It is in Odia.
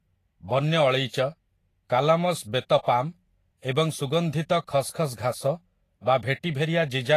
ବନ୍ୟ ଅଳେଇଚ, କାଲାମସ୍‌ ବେତ ପାମ୍‌ ଏବଂ ସୁଗନ୍ଧିତ ଖସ୍‌ ଖସ୍‌ ଘାସ ବା ଭେଟିଭେରିଆ